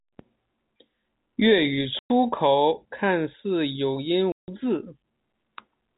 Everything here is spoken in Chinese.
粤语粗口看似有音字。